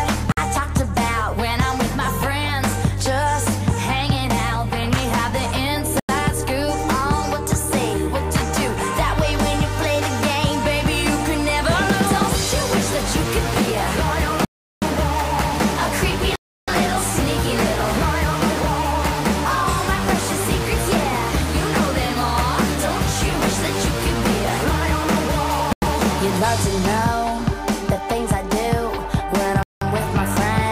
up to now